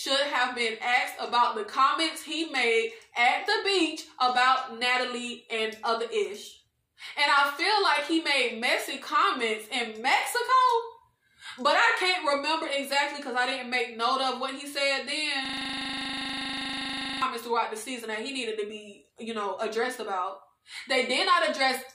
should have been asked about the comments he made at the beach about Natalie and other ish. And I feel like he made messy comments in Mexico, but I can't remember exactly because I didn't make note of what he said then. comments throughout the season that he needed to be, you know, addressed about. They did not address